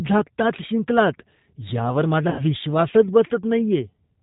झाकताच शिंकलात यावर माझा विश्वासच बसत नाहीये.